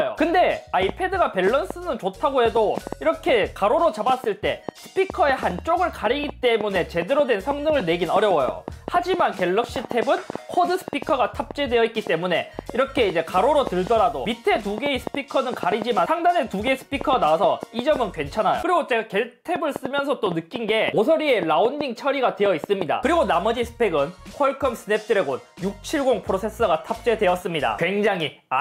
근데 아이패드가 밸런스는 좋다고 해도 이렇게 가로로 잡았을 때 스피커의 한쪽을 가리기 때문에 제대로 된 성능을 내긴 어려워요. 하지만 갤럭시 탭은 코드 스피커가 탑재되어 있기 때문에 이렇게 이제 가로로 들더라도 밑에 두 개의 스피커는 가리지만 상단에 두 개의 스피커가 나와서 이 점은 괜찮아요. 그리고 제가 겔탭을 쓰면서 또 느낀 게 모서리에 라운딩 처리가 되어 있습니다. 그리고 나머지 스펙은 퀄컴 스냅드래곤 670 프로세서가 탑재되었습니다. 굉장히